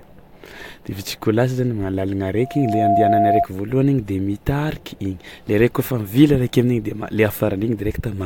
de vitsiky kôlasy zany mana làlagna araiky igny le andianana araiky voalohany igny de mitariky igny, le raiky kaofa mivily araiky amin'igny de ma- le afarany igny direkta